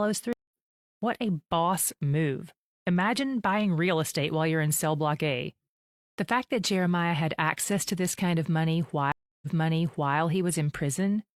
follows through. What a boss move. Imagine buying real estate while you're in cell block A. The fact that Jeremiah had access to this kind of money while he was in prison